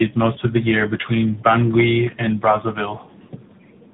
most of the year between Bangui and Brazzaville.